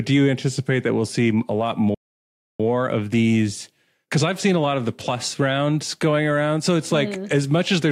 but do you anticipate that we'll see a lot more of these because i've seen a lot of the plus rounds going around so it's like mm. as much as there's